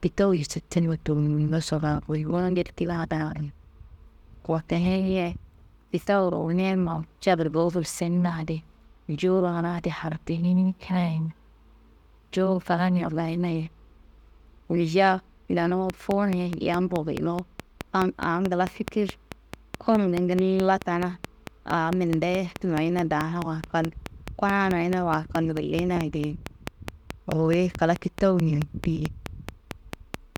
kitawuye cittin gullu njedikina daa geyi. Wote niyi ye kitawu ruwuninmo ca burgowu gulsimna di jowuro mana adi hardininkina ni, jowu klaniaro gayinaye, woyiya lenuwu fuwunniye yamndo gulluwu, kam aa ngla fikir kombe ngilla tana aa mindeye noyina daanawa kal, kuna noyinawa kal, gullina geyi, ruwuyi kla kitawuyen diyi.